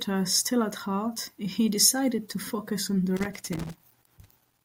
still at heart, he decided to focus on directing.